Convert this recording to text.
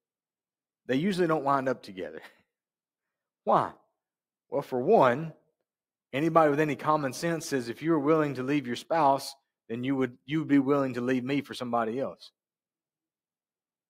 they usually don't wind up together. Why? Well, for one, anybody with any common sense says if you were willing to leave your spouse, then you would you would be willing to leave me for somebody else.